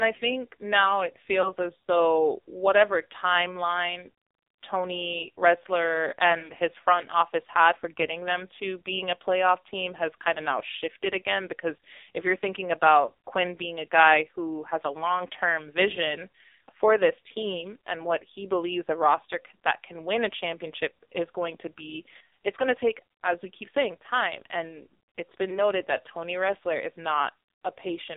I think now it feels as though whatever timeline Tony Ressler and his front office had for getting them to being a playoff team has kind of now shifted again. Because if you're thinking about Quin being a guy who has a long term vision for this team and what he believes a roster c- that can win a championship is going to be it's going to take as we keep saying time and it's been noted that Tony Ressler is not a patient